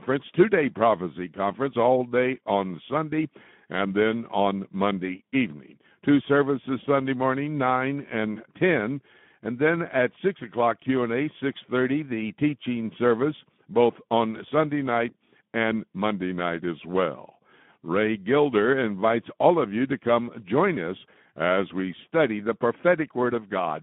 conference, two day prophecy conference, all day on Sunday and then on Monday evening. Two services Sunday morning, 9 and 10 and then at 6 o'clock Q&A, 6.30, the teaching service, both on Sunday night and Monday night as well. Ray Gilder invites all of you to come join us as we study the prophetic word of God,